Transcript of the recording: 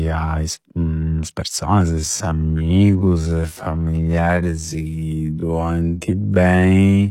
a is persoasa, is ammigusu i famigliarisi chi du ointi bei,